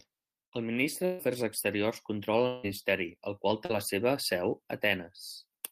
El Ministre d'Afers Exteriors controla ministeri, el qual té la seva seu a Atenes.